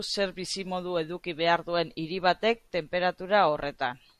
zer bizimodu eduki behar duen hiri batek tenperatura horretan.